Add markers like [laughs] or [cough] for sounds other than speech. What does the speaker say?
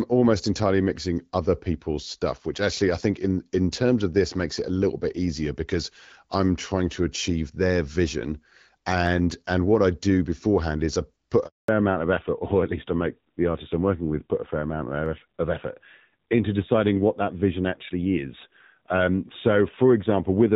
almost entirely mixing other people's stuff, which actually I think in in terms of this makes it a little bit easier because I'm trying to achieve their vision, and and what I do beforehand is I put fair amount of effort, [laughs] or at least I make the artist I'm working with put a fair amount of effort into deciding what that vision actually is. Um, so, for example, with a